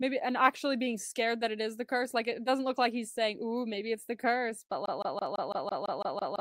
maybe and actually being scared that it is the curse like it doesn't look like he's saying ooh maybe it's the curse but actually